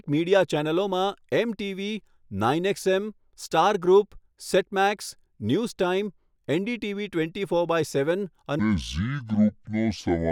media ચેનલોમાં MTV, nine XM, Star group, Set Max, News Time, NDTV twenty four by seven અને Zee ગ્રૂપનો